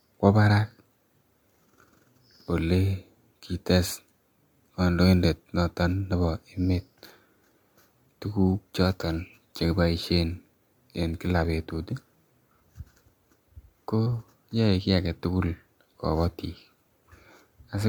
barak olikites kandoindet noton nebo emeet tuguk choton chekiboisien en Kila betut ih, ko yae ki agetugul kabatik